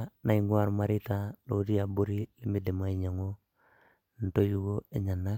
naing'ua irmareita lotii abori limidim ainyiang'u intoiwuo enyenak